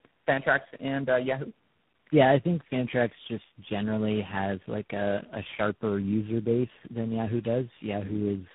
Fantrax and uh, Yahoo? Yeah, I think Fantrax just generally has like a, a sharper user base than Yahoo does. Mm-hmm. Yahoo is